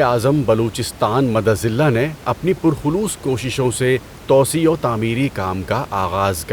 اعظم بلوچستان مد ظلہ نے اپنی پُرخلوص کوششوں سے توسیع و تعمیری کام کا آغاز کر